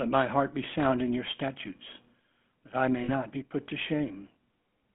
Let my heart be sound in your statutes, that I may not be put to shame.